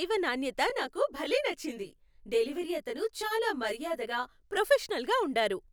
నాణ్యత నాకు భలే నచ్చింది, డెలివరీ అతను చాలా మర్యాదగా ప్రొఫెషనల్గా ఉండారు.